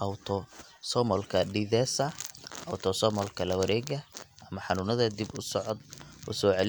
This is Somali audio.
autosomalka dithesa , autosomalka lawaregaya, ama xanuunada dib u soo